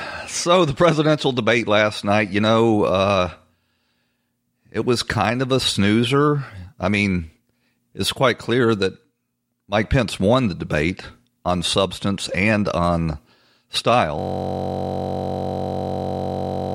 So, the presidential debate last night, you know, uh, it was kind of a snoozer. I mean, it's quite clear that Mike Pence won the debate on substance and on style. Harris